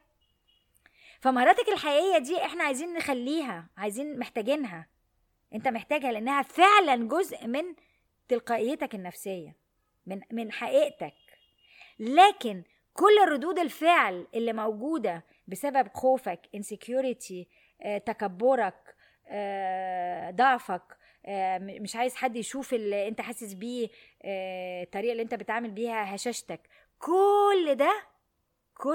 فمهاراتك الحقيقيه دي احنا عايزين نخليها عايزين محتاجينها انت محتاجها لانها فعلا جزء من تلقائيتك النفسيه من من حقيقتك لكن كل ردود الفعل اللي موجوده بسبب خوفك انسكيورتي آه، تكبرك آه، ضعفك آه، مش عايز حد يشوف اللي انت حاسس بيه الطريقه اللي انت بتعامل بيها هشاشتك كل ده كل